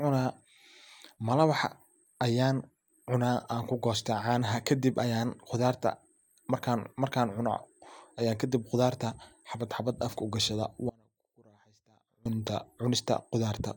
cuna ,malawax ayan ku gosta kadib ayan canaha .Khudarta markan cuno aya kadib khudarta ayan xabad xabad afka u gishta .Hubinta cunista khudarta